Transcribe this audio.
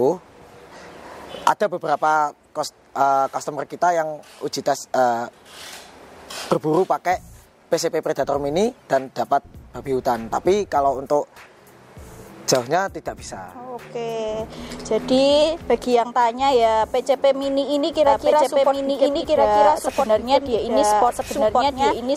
Ada beberapa cost, uh, eh, customer kita yang uji tes uh, berburu pakai PCP Predator Mini dan dapat babi hutan. Tapi kalau untuk jauhnya tidak bisa. Oke, jadi bagi yang tanya ya PCP Mini ini kira-kira support big game tidak sebenarnya dia ini support supportnya